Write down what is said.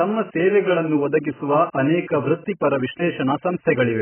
ತಮ್ಮ ಸೇವೆಗಳನ್ನು ಒದಗಿಸುವ ಅನೇಕ ವೃತ್ತಿಪರ ವಿಶ್ಲೇಷಣಾ ಸಂಸ್ಥೆಗಳಿವೆ.